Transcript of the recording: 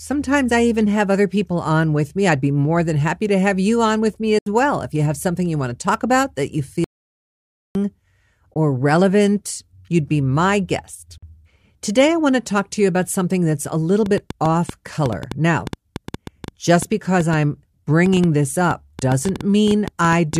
Sometimes I even have other people on with me. I'd be more than happy to have you on with me as well. If you have something you want to talk about that you feel or relevant, you'd be my guest. Today, I want to talk to you about something that's a little bit off color. Now, just because I'm bringing this up doesn't mean I do